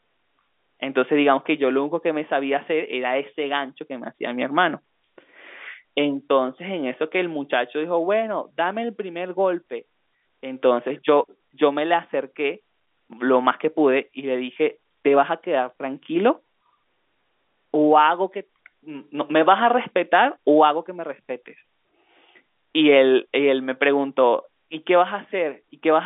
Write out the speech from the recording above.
Entonces, digamos que yo lo único que me sabía hacer era ese gancho que me hacía mi hermano. Entonces, en eso que el muchacho dijo, bueno, dame el primer golpe. Entonces yo, yo me le acerqué lo más que pude y le dije, ¿te vas a quedar tranquilo o hago que, no, me vas a respetar o hago que me respetes? Y él, y él me preguntó, ¿y qué vas a hacer? ¿Y qué vas